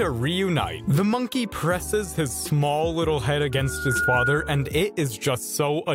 to reunite. The monkey presses his small little head against his father and it is just so